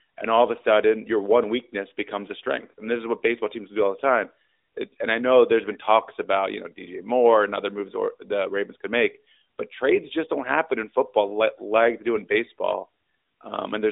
And all of a sudden, your one weakness becomes a strength. And this is what baseball teams do all the time. It's, and I know there's been talks about, you know, DJ Moore and other moves or the Ravens could make, but trades just don't happen in football like they do in baseball. Um, and there's